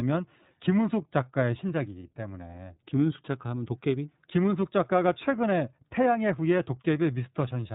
김은숙 작가의 신작이기 때문에. 김은숙 작가 하면 도깨비? 김은숙 작가가 최근에 태양의 후예 도깨비 미스터 션샤인.